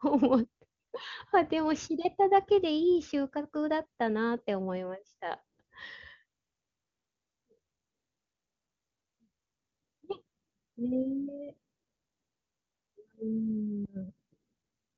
思う。あ、でも知れただけでいい収穫だったなって思いました。ねえ、うん、